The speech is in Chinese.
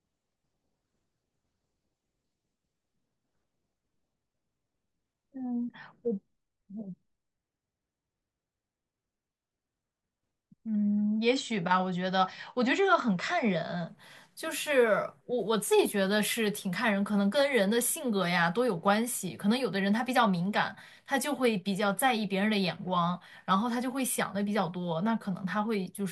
嗯，我我。嗯，也许吧，我觉得，我觉得这个很看人，就是我我自己觉得是挺看人，可能跟人的性格呀都有关系。可能有的人他比较敏感，他就会比较在意别人的眼光，然后他就会想的比较多，那可能他会就